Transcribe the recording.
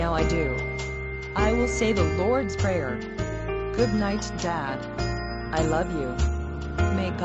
now I do. I will say the Lord's Prayer. Good night Dad. I love you. May